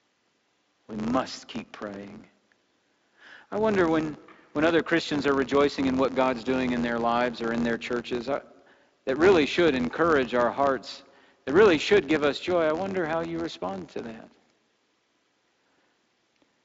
We must keep praying. I wonder when, when other Christians are rejoicing in what God's doing in their lives or in their churches, I, that really should encourage our hearts, that really should give us joy. I wonder how you respond to that.